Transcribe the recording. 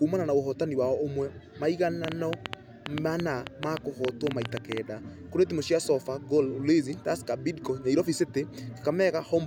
kuumana na ũhotani wao ũmwe, maiganano mana na kũhotwo maita kenda . Kũrĩ timũ cia sofa, gor, ulinzi, tusker, bidco , nyairobi city, kakamega